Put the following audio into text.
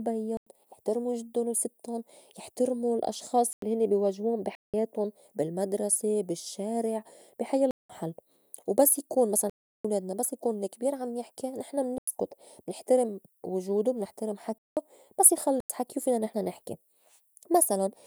بيُّن، يحترمو جدُّن وستُّن، يحترمو الأشخاص الّي هنّي بي واجهٌ بي حياةٌ بالمدرسة، بالشّارع، بي حيلّا محل وبس يكون مسلاً ولادنا بس يكون الكبير عم يحكي نحن منسكُت منحترم وجودو منحترم حكيو بس يخلّص حكيو فينا نحن نحكي مسلاً